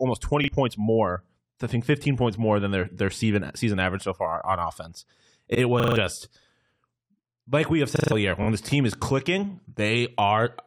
almost 20 points more. I think 15 points more than their their season season average so far on offense. It was just like we have said all year. When this team is clicking, they are